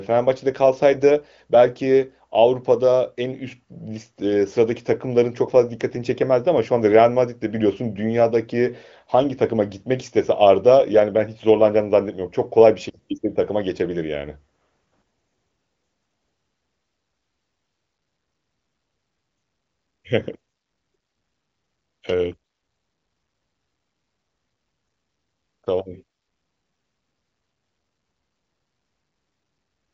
Fenerbahçe'de kalsaydı belki Avrupa'da en üst list- e, sıradaki takımların çok fazla dikkatini çekemezdi ama şu anda Real Madrid de biliyorsun dünyadaki hangi takıma gitmek istese Arda yani ben hiç zorlanacağını zannetmiyorum. Çok kolay bir şekilde istediği takıma geçebilir yani. Evet. Tamam.